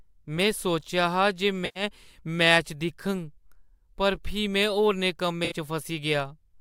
में सोचेआ जे में मैच दिक्खङ पर फ्ही में होरनें कम्में च फस्सी गेआ।